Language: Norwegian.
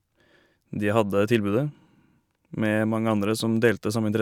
de hadde tilbudet med mange andre som delte samme